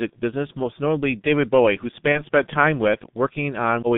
music business, most notably David Bowie, who Span spent time with working on Bowie's